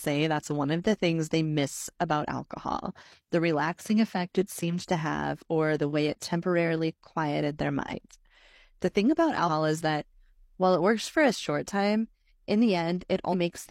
say that's one of the things they miss about alcohol the relaxing effect it seemed to have, or the way it temporarily quieted their mind. The thing about alcohol is that while it works for a short time, in the end, it makes